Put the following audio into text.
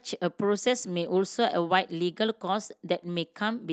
a process may also legal costs that may come with